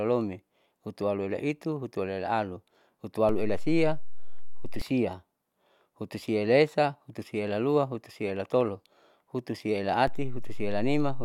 lomi, hutualuela itu, hutualuela alu, hutualuela sia, hutusia, hutusiaela esa, hutusiaela lua, hutusiaela tolo, hutusiaela ati, hutusiaela nima,